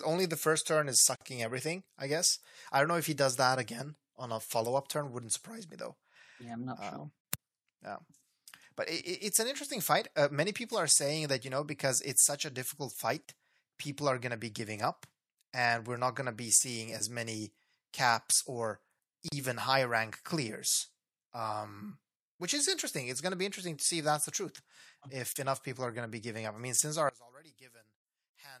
only the first turn is sucking everything. I guess I don't know if he does that again, on a follow up turn wouldn't surprise me though. Yeah, I'm not uh, sure. Yeah. But it, it's an interesting fight. Uh, many people are saying that, you know, because it's such a difficult fight, people are going to be giving up and we're not going to be seeing as many caps or even high rank clears. Um, which is interesting. It's going to be interesting to see if that's the truth, if enough people are going to be giving up. I mean, Sinzar has already given, hand